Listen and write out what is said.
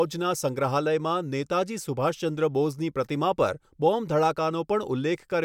ફૌજના સંગ્રહાલયમાં નેતાજી સુભાષચંદ્ર બોઝની પ્રતિમા પર બૉમ્બ ધડાકાનો પણ ઉલ્લેખ કર્યો